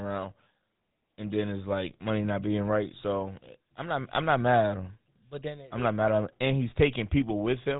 around, and then it's like money not being right. So I'm not I'm not mad at him. But then it, I'm not mad at him, and he's taking people with him.